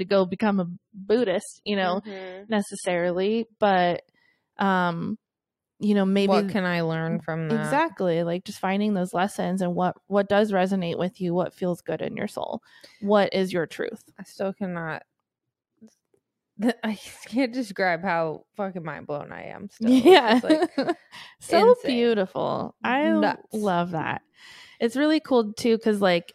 to go become a buddhist you know mm-hmm. necessarily but um you know maybe what can i learn from that exactly like just finding those lessons and what what does resonate with you what feels good in your soul what is your truth i still cannot I can't describe how fucking mind blown I am. Still. Yeah, like so insane. beautiful. I Nuts. love that. It's really cool too, because like